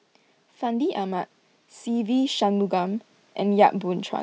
Fandi Ahmad Se Ve Shanmugam and Yap Boon Chuan